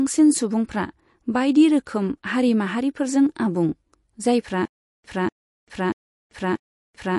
गोबांसिन सुबुंफ्रा बायदि रोखोम हारि माहारिफोरजों आबुं, जायफ्रा